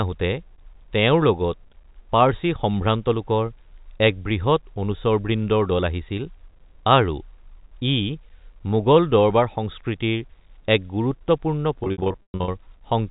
আহোতে লগত পাৰ্চী সম্ভ্ৰান্ত লোকৰ এক বৃহৎ অনুচৰবৃন্দৰ দল আহিছিল আৰু ই মোগল দৰবাৰ সংস্কৃতিৰ এক গুৰুত্বপূৰ্ণ পৰিৱৰ্তনৰ